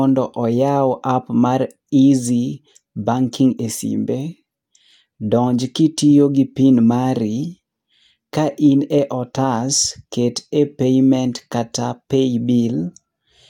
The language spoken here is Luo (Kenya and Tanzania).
mondo oyaw app mar Eazzy banking e simbe. Donj kitiyo gi PIN mari, kain e otas ket e payment kata e paybill.